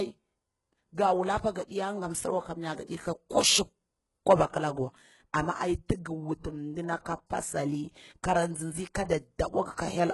ai nga wula apa gadiya gat msira wa kamnya gaɗi ka ko shin kwa bawa a kil ngi wa, arime ai ti ngi wuti mdina ka pasali tsi tsi ka da da bwa ka hyel